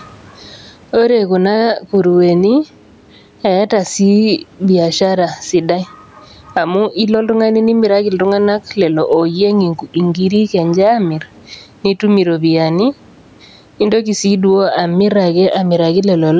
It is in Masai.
ore kuna kureni eetasi biashara sidai amu ilo oltungani nimiraki ltunganak lolo oyiemg nkirik enche amir nitum iropiyani nintoki si duo amir amiraki lolo